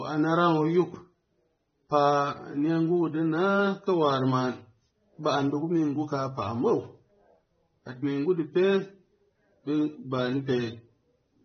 an a rang eeyuk, paa ni a ngu ku di naa khiwar man, ɓe an di ku mee ngu ku kaa paa muw. Kat mee ngu di pee, ɓe ba ni pe,